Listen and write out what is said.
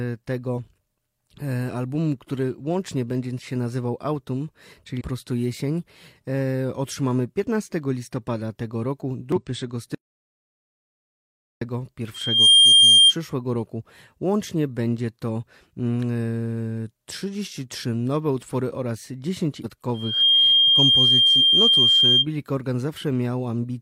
tego e, albumu, który łącznie będzie się nazywał Autumn, czyli prostu jesień, e, otrzymamy 15 listopada tego roku, drugi 31 stycznia, 21 kwietnia przyszłego roku. Łącznie będzie to mm, 33 nowe utwory oraz 10 dodatkowych kompozycji. No cóż, Billy Corgan zawsze miał